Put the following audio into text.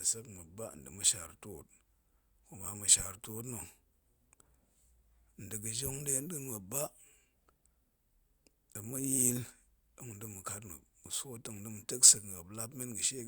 nda̱ sek muop ba nda̱ ma̱shaar twoot, kuma ma̱shaar twoot nna̱, nda̱ gajong nɗe nɗa̱a̱n muop ba, la ma̱ya̱a̱l tong da̱ ma̱kat muop, ma̱swo tong da̱ ma̱tek nsek muop, muop lamen ga̱ shie